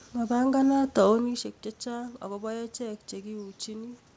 Mapanganat taonishek chechang akobo achek chekiuchini